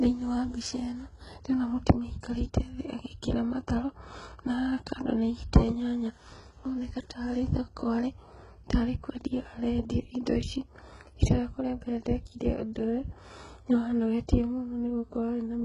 Thĩiniĩ wa mbica ĩno, ndĩrona mũtumia aikarĩte thĩ agĩkera matharũ, na haha kando nĩaigĩte nyanya. Aroneka tarĩ thoko arĩ, tarĩ kwendia arendia indo ici. Rita rĩakwa rĩa mbere ndekire ũndũ ũyũ, nĩwanogetie mũno nĩgũkorwo warĩ na